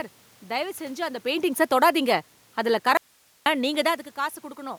தயவு செஞ்சு அந்த பெயிண்டிங்ஸை தொடாதீங்க. அதுல கரை நீங்கதான் அதுக்கு காசு கொடுக்கணும்.